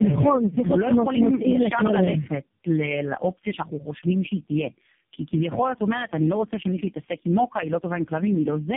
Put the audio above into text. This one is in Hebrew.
נכון, זה צריך להיות מתאים לכלא. אנחנו לא יכולים ישר ללכת לאופציה שאנחנו חושבים שהיא תהיה. כי כביכול את אומרת, אני לא רוצה שמישהו יתעסק עם מוקה, היא לא טובה עם כלבים, היא לא זה.